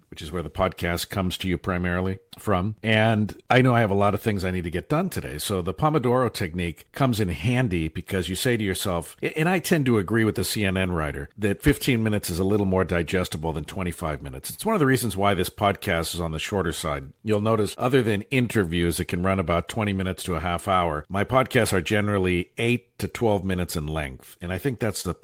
which is where the podcast comes to you primarily from. And I know I have a lot of things I need to get done today. So the Pomodoro technique comes in handy because you say to yourself, and I tend to agree with the CNN writer, that 15 minutes is a little more digestible than 25 minutes. It's one of the reasons why this podcast is on the shorter side. You'll notice, other than interviews that can run about 20 minutes to a half hour, my podcasts are generally 8 to 12 minutes in length. And I think that's the